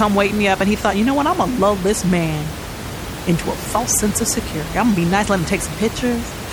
come wake me up. And he thought, you know what? I'm going to love this man into a false sense of security. I'm gonna be nice, let him take some pictures.